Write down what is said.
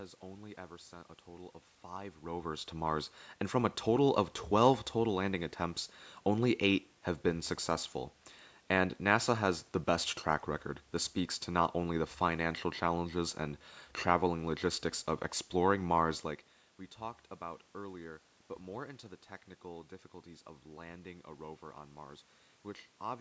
has only ever sent a total of five rovers to Mars, and from a total of 12 total landing attempts, only eight have been successful. And NASA has the best track record. This speaks to not only the financial challenges and traveling logistics of exploring Mars, like we talked about earlier, but more into the technical difficulties of landing a rover on Mars, which